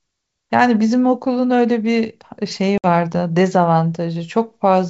yani bizim okulun öyle bir şeyi vardı, dezavantajı. Çok